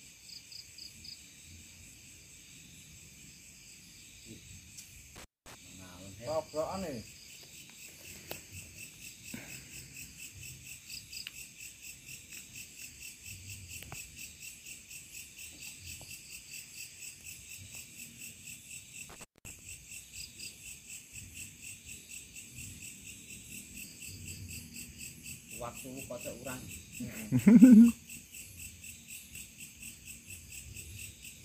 Soane. Waktu kota urang.